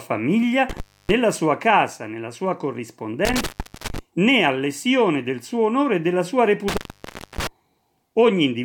famiglia, nella sua casa, nella sua corrispondenza, né a lesione del suo onore e della sua Ogni